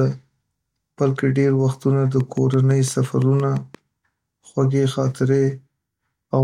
ده، بلکې ډېر وختونه د کورنۍ سفرونه، خوږې خاطرې او